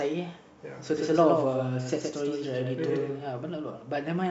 S_I_Auhso there's a lot of uh sad stories but not a lot but nevermind